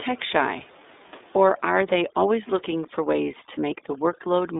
tech shy or are they always looking for ways to make the workload